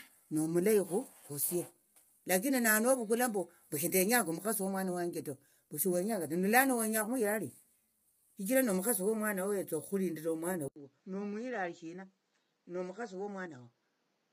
nomulayi khu khusie lakini nawe novukula mbu mbu shindenyanga omukhasi wo mwana wanje ta mbu shiwenyanga ta nilano wenyenga okhumuyira halishi shichira nomukhasi womwanao yetsa okhulindira omwana huo nomuhira halishina nomukhasi womwanaho